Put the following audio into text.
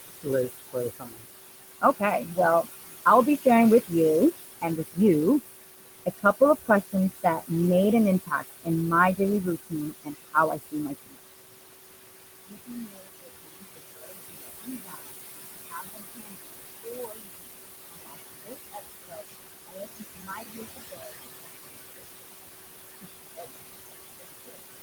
t- list for the summer. Okay, well, I'll be sharing with you and with you a couple of questions that made an impact in my daily routine and how I see my future. You can use a pen and paper to write them down and have them handy, or you can always come back to this episode and listen to my beautiful voice again and again. or mine. That's true.